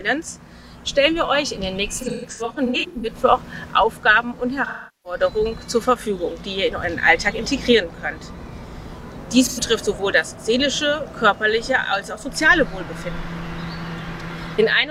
Balance stellen wir euch in den nächsten sechs Wochen jeden Mittwoch Aufgaben und Herausforderungen zur Verfügung, die ihr in euren Alltag integrieren könnt. Dies betrifft sowohl das seelische, körperliche als auch soziale Wohlbefinden. Den einen